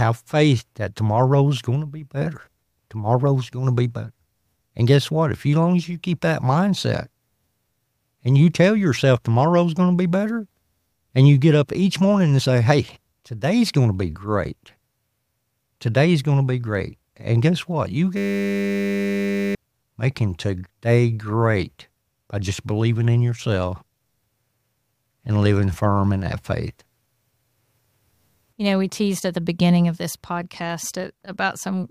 have faith that tomorrow's going to be better. Tomorrow's going to be better. And guess what? If you, as long as you keep that mindset, and you tell yourself tomorrow's going to be better, and you get up each morning and say, hey, today's going to be great. Today's going to be great. And guess what? You got making today great by just believing in yourself and living firm in that faith. You know, we teased at the beginning of this podcast at, about some